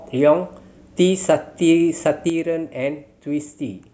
Leong T and Twisstii